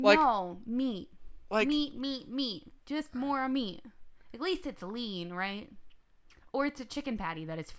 Like, no, meat. Like meat, meat, meat. Just more meat. At least it's lean, right? Or it's a chicken patty that is